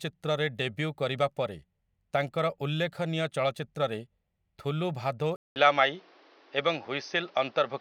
ଚଳଚ୍ଚିତ୍ରରେ ଡେବ୍ୟୁ କରିବା ପରେ, ତାଙ୍କର ଉଲ୍ଲେଖନୀୟ ଚଳଚ୍ଚିତ୍ରରେ 'ଥୁଲୁଭାଧୋ ଇଲାମାଇ' ଏବଂ 'ହ୍ୱିସିଲ୍' ଅନ୍ତର୍ଭୁକ୍ତ